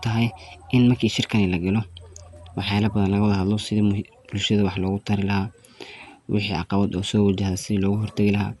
tahay in markani shirkaan lagalo waxa yaal badhaan lagawadhadlo sidhii buulshadha wax lagutari lahaa wixi caqabaad soo wajihi sidhii lagohortaqi lahaa